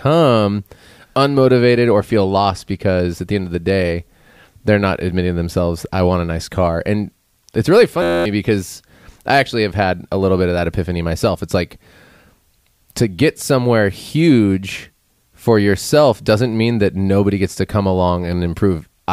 become unmotivated or feel lost because at the end of the day they're not admitting themselves i want a nice car and it's really funny me because i actually have had a little bit of that epiphany myself it's like to get somewhere huge for yourself doesn't mean that nobody gets to come along and improve